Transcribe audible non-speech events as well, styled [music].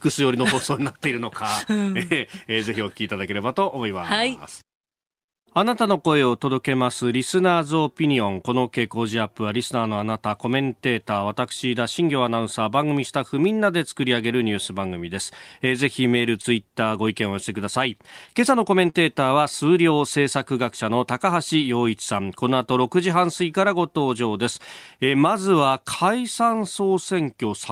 クス寄りの放送になっているのか、う [laughs] ん、えー、ぜひお聞きいただければと思います。はいあなたの声を届けます。リスナーズオピニオン。この傾向ジアップは、リスナーのあなた、コメンテーター、私、田新行アナウンサー、番組スタッフ、みんなで作り上げるニュース番組です。えー、ぜひ、メール、ツイッター、ご意見をしてください。今朝のコメンテーターは、数量政策学者の高橋洋一さん。この後、6時半過ぎからご登場です。えー、まずは、解散総選挙最